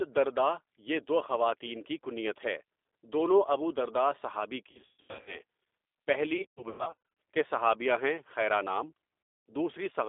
الدرداء یہ دو خواتین کی کنیت ہے دونوں ابودرداء صحابی کی زوجہ ہیں، پہلی کبرٰی کہ صحابیہ ہیں خیرہ نام، دوسری صغرٰی